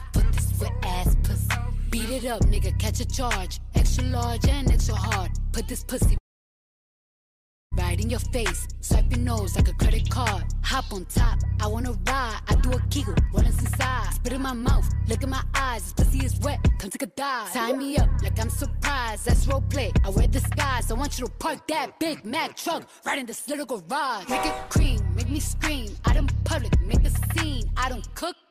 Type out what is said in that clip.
for this wet ass pussy. Beat it up, nigga, catch a charge extra large and extra hard. Put this pussy right in your face. Swipe your nose like a credit card. Hop on top, I wanna ride. I do a giggle, rollin' inside. Spit in my mouth, look in my eyes. This pussy is wet, come take a dive. Tie me up like I'm surprised. That's play. I wear disguise. I want you to park that Big Mac truck right in this little garage. Make it cream, make me scream. Out in public, make this